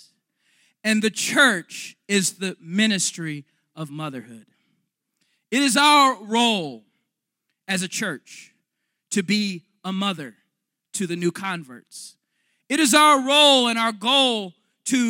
and the church is the ministry of motherhood. It is our role as a church to be a mother to the new converts. It is our role and our goal to